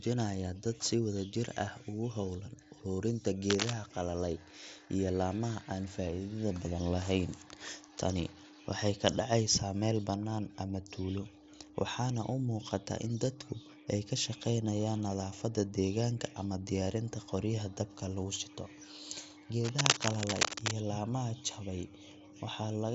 muujinayaa dad si wadajir ah ugu hawlan ururinta geedaha qalalay iyo laamaha aan faa’iidada badan lahayn. Tani waxay ka dhacaysaa meel banaan ama tuulo, waxaana u muuqata in dadku ay ka shaqaynayaan nadaafadda deegaanka ama diyaarinta qoryaha dabka lagu shito. Geedaha qalalay iyo laamaha jabay waxaa laga